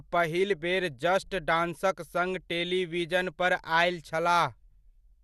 पहिल बेर 'जस्ट डांस'क सङ्ग टेलीविजन पर आयल छलाह।